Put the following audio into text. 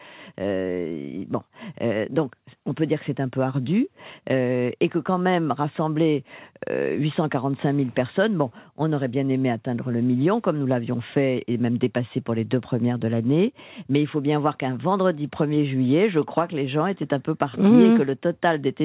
Euh, bon, donc on peut dire que c'est un peu ardu et que quand même rassembler 845 000 personnes, bon, on aurait bien aimé atteindre le million comme nous l'avions fait et même dépassé pour les deux premières de l'année. Mais il faut bien voir qu'un vendredi 1er juillet, je crois que les gens étaient un peu partis et mmh. que le total des